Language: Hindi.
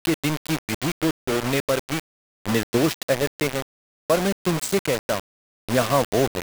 के दिन की विधि को तोड़ने पर भी निर्दोष ठहरते हैं पर मैं तुमसे कहता हूँ यहाँ वो है